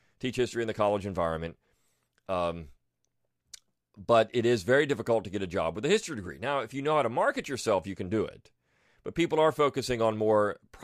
teach history in the college environment. Um, but it is very difficult to get a job with a history degree. Now, if you know how to market yourself, you can do it. But people are focusing on more